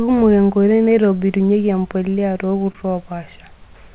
Keikomok nkoitoi naitobirunyieki empuliya toorkut oopasha.